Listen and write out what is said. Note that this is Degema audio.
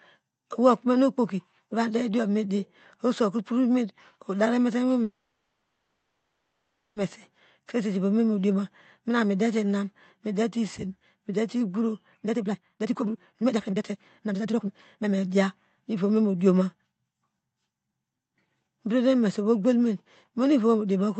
owei ogbal me imo no ivom wo modiomakom